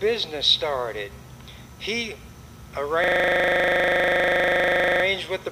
business started. He arranged with the